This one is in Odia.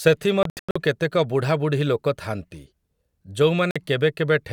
ସେଥିମଧ୍ୟରୁ କେତେକ ବୁଢ଼ାବୁଢ଼ୀ ଲୋକ ଥା'ନ୍ତି, ଯୋଉମାନେ କେବେକେବେ